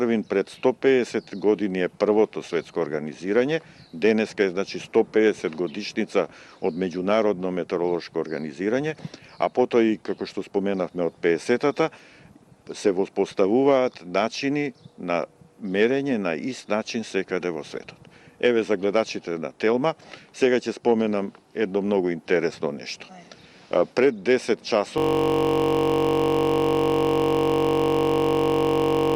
пред 150 години е првото светско организирање, денеска е значи 150 годишница од меѓународно метеоролошко организирање, а потоа и како што споменавме од 50-тата, се воспоставуваат начини на мерење на ист начин секаде во светот. Еве за гледачите на Телма, сега ќе споменам едно многу интересно нешто. Пред 10 часот